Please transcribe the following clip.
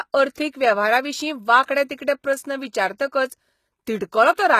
अर्थीक वेव्हारांविशीं वांकडे तिकडे प्रस्न विचारतकच तिडकलो तो